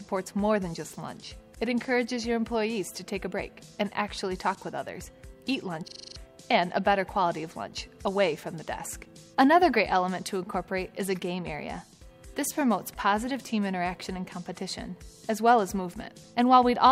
supports more than just lunch. It encourages your employees to take a break and actually talk with others, eat lunch, and a better quality of lunch away from the desk. Another great element to incorporate is a game area. This promotes positive team interaction and competition, as well as movement. And while we'd all